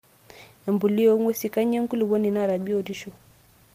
Empuliya ong'wesi:Kanyio enkulupuoni naata biotisho?